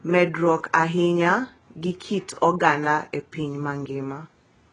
Medruok ahinya gi kit oganda e piny mangima